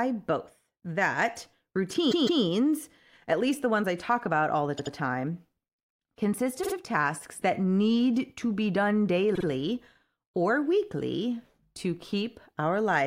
both that routines, at least the ones I talk about all the time, consist of tasks that need to be done daily or weekly to keep our lives